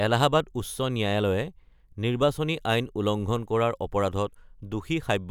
এলাহাবাদ উচ্চ ন্যায়ালয়ে নিৰ্বাচনী আইন উলংঘন কৰাৰ অপৰাধত দোষী